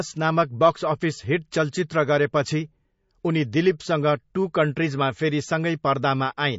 बस नामक box office hit चलचित्र गरेपछि उनले दिलीपसँग टु कन्ट्रिजमा फेरि सँगै पर्दामा आइन्।